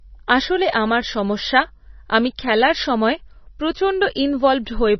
আসলেআমার সমস্যা আমি খেলার সময় প্রচণ্ড ইনভলভড হয়ে